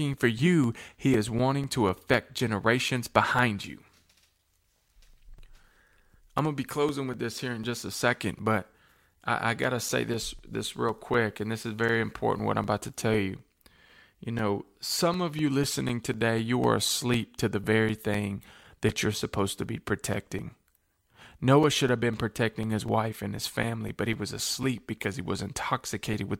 for you, he is wanting to affect generations behind you. I'm gonna be closing with this here in just a second, but I, I, gotta say this this real quick, and this is very important what I'm about to tell you. You know, some of you listening today, you are asleep to the very thing that you're supposed to be protecting. Noah should have been protecting his wife and his family, but he was asleep because he was intoxicated with